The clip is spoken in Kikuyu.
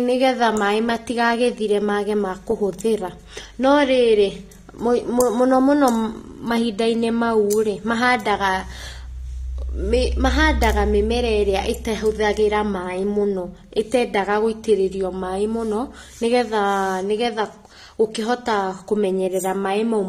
nĩgetha maĩ matigagĩthire mage ma kũhũthĩra. No rĩrĩ, mũno mũno mahinda-inĩ mau rĩ, mahandaga mĩmera ĩrĩa ĩtahũthĩraga maĩ mũno, ĩtendaga gũitĩrĩrio maĩ mũno nĩgetha gũkĩhota kũmenyerera maĩ mau